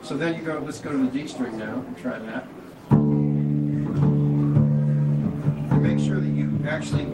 So then you go, let's go to the D string now and try that. make sure that you actually